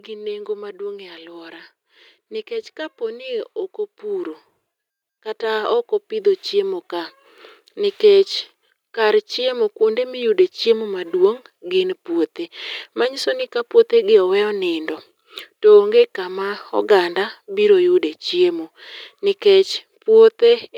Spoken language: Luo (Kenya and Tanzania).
nigi nengo maduong' e alwora. Nikech kaponi ok opuro kata ok opidho chiemoka, nikech kar chiemo kwonde miyude chiemo maduong' gin puothe. Manyiso ni ka puothegi owe onindo to onge kama oganda biro yude chiemo. Nikech puothe